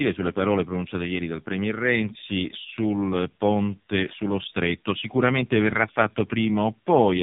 dire, sulle parole pronunciate ieri dal Premier Renzi sul ponte sullo stretto. Sicuramente verrà fatto prima o poi,